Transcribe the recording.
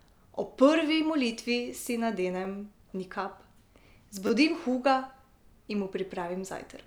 Ob prvi molitvi si nadenem nikab, zbudim Huga in mu pripravim zajtrk.